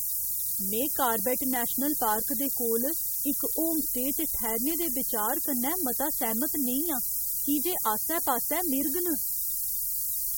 में Corbett national park दे कोल इक होमस्टेऽ च ठैह्रने दे बिचार कन्नै मता सैह्मत नेईं आं की जे आस्सै पास्सै मिरग न।